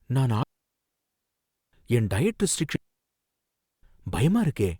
நான் என் டயட் ரெஸ்ட்ரிக்ஷனுக்கு பயமா இருக்கே!